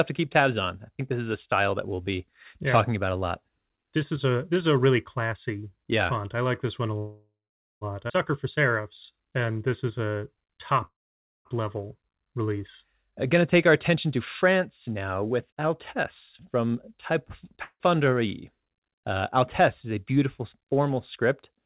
to keep tabs on. I think this is a style that we'll be yeah. talking about a lot. This is a this is a really classy yeah. font. I like this one a lot. sucker for serifs, and this is a top level release. Uh, Going to take our attention to France now with Altesse from Type Typofonderie. Uh, Altesse is a beautiful formal script